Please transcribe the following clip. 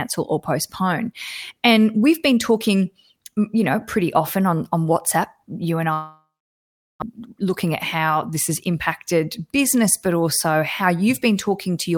cancel or postpone. And we've been talking, you know, pretty often on, on WhatsApp you and I, looking at how this has impacted business, but also how you've been talking to your